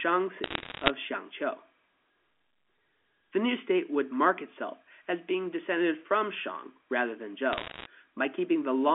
Shang city of Xiangqiu. The new state would mark itself as being descended from Shang rather than Zhou, by keeping the long